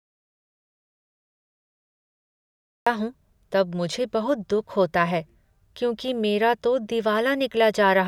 हूँ तब मुझे बहुत दुख होता है क्योंकि मेरा तो दिवाला निकला जा